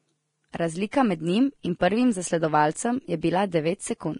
Razlika med njim in prvim zasledovalcem je bila devet sekund.